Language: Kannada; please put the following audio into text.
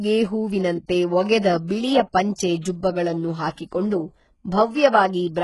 ಹೂವಿನಂತೆ ಒಗೆದ ಬಿಳಿಯ ಪಂಚೆ ಜುಬ್ಬಗಳನ್ನು ಹಾಕಿಕೊಂಡು ಭವ್ಯವಾಗಿ